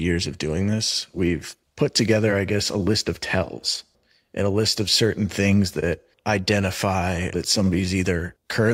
years of doing this, we've put together, I guess, a list of tells and a list of certain things that identify that somebody's either currently